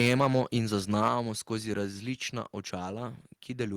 sprejemamo in zaznavamo skozi različna očala, ki